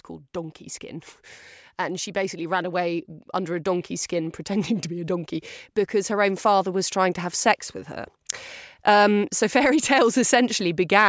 called Donkey Skin. and she basically ran away under a donkey skin, pretending to be a donkey, because her own father was trying to have sex with her. Um, so fairy tales essentially began